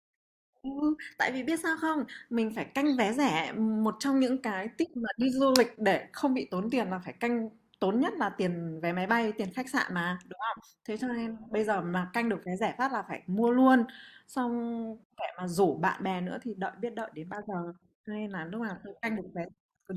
Ừ, tại vì biết sao không? Mình phải canh vé rẻ, một trong những cái tip mà đi du lịch để không bị tốn tiền là phải canh tốn nhất là tiền vé máy bay, tiền khách sạn mà. Thế cho nên bây giờ mà canh được vé rẻ phát là phải mua luôn. Xong kẻ mà rủ bạn bè nữa thì đợi biết đợi đến bao giờ. Cho nên là lúc nào tôi canh được vé tôi